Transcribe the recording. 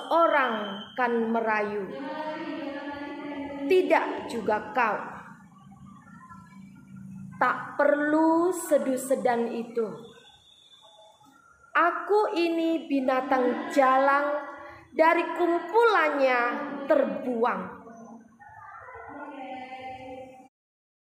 seorang kan merayu. Tidak juga kau. Tak perlu sedu-sedan itu. Aku ini binatang jalang dari kumpulannya terbuang. Biar